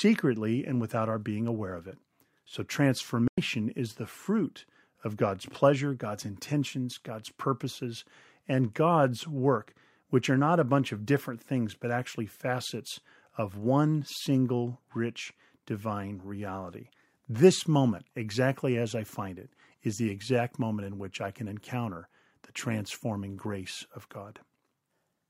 secretly and without our being aware of it. So, transformation is the fruit of God's pleasure, God's intentions, God's purposes, and God's work, which are not a bunch of different things, but actually facets of one single rich divine reality. This moment, exactly as I find it, is the exact moment in which I can encounter the transforming grace of God.